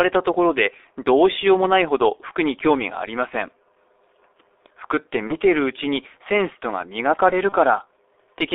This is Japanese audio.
れたところでどうしようもないほど服に興味がありません。服って見てるうちにセンスとが磨かれるから的